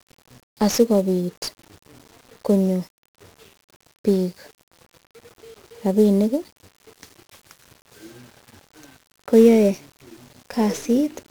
asikobit konyor bik rapinik koyae kasit